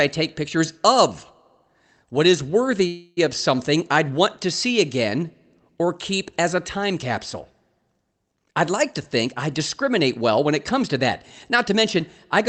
I take pictures of. What is worthy of something I'd want to see again or keep as a time capsule. I'd like to think I discriminate well when it comes to that. Not to mention, I